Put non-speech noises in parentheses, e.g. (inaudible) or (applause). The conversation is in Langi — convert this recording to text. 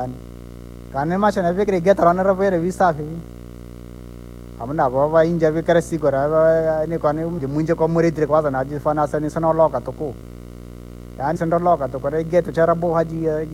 yaani. Kani maisha naivikile geto lanolavili visafi, hamuna vovainja vikela siku (unintelligible) nikwani mnaji mwinji komulitile kwanza najifwana sani sinolokola tuku. Yaani isindoloka tuku re igeto charaboha jiyeji,